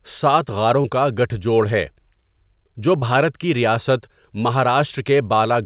سات غاروں کا گٹھ جوڑ ہے جو بھارت کی ریاست مہاراشٹر کے بالاگھاٹ